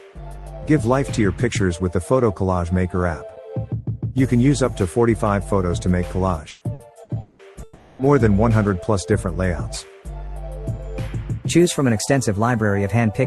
Give life to your pictures with the Photo Collage Maker app. You can use up to 45 photos to make collage. More than 100 plus different layouts. Choose from an extensive library of hand-picked